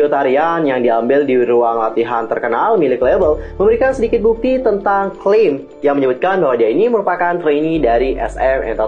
tarian yang diambil di ruang latihan terkenal milik label, memberikan sedikit bukti tentang klaim yang menyebutkan bahwa dia ini merupakan trainee dari SM